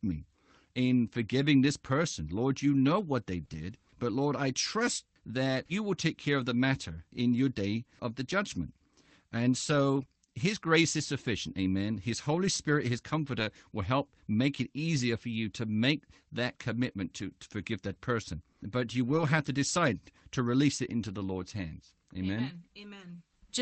me in forgiving this person. Lord, you know what they did, but Lord, I trust that you will take care of the matter in your day of the judgment. And so his grace is sufficient, amen. His Holy Spirit, his comforter, will help make it easier for you to make that commitment to, to forgive that person. But you will have to decide to release it into the Lord's hands. Amen. Amen. Amen. Just